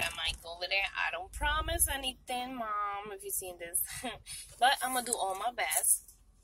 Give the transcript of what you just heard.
I might go over there. I don't promise anything, mom, if you have seen this. but I'm going to do all my best